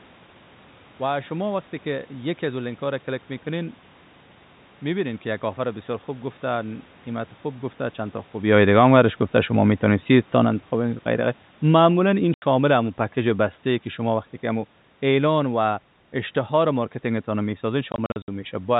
و شما وقتی که یکی از ها را کلک میکنین میبینین که یک آفر بسیار خوب گفته قیمت خوب گفته چند تا خوبی های دیگه هم ورش گفته شما میتونید سی تا انتخاب غیر معمولا این شامل همون پکیج بسته که شما وقتی که همون اعلان و اشتهار مارکتینگتان میسازین شامل از اون میشه باید